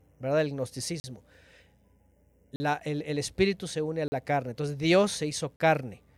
¿verdad? Del gnosticismo. el, espíritu se une a la carne. Entonces Dios se hizo carne.